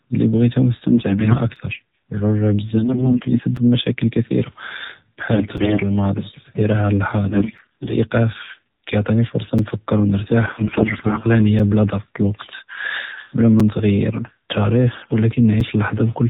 לי בּיג׳יתה ו נסתמתע ביה אכר, אלרג׳וע ב־אלזמן מומכן יסבּבלי משפל כתרה כתרה חית ת׳ג׳יר אלמאדי ת׳ג׳יר אלחاضر, אלאיוקף כיעטיני פורסה נפהכּר ו נרתאח ו נتصראף בעקלאנבה בלא דחץ אלוואקּת בלא מנתע׳יר אלתאריכּ ו אבלאכן נعيش אלאלחזה בכול